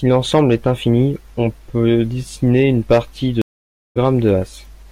l'ensemble est infini, on peut dessiner une partie de diagramme de Hasse.